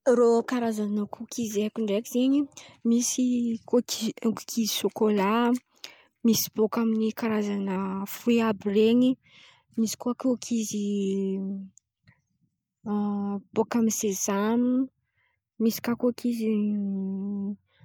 Rô karàzany kôkizy haiko ndraiky zen̈y misy kôkizy sôkôla isy bôka amin̈'ny karàzany froy àby ren̈y misy koa kôkizy bôka amin̈'ny sezama misy kà kôkizy